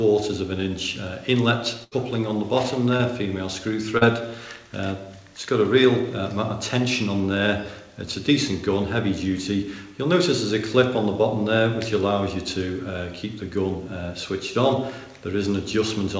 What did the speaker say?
quarters of an inch uh, inlet coupling on the bottom there, female screw thread. Uh, it's got a real uh, amount of tension on there It's a decent gun, heavy duty. You'll notice there's a clip on the bottom there which allows you to uh, keep the gun uh, switched on. There is an adjustment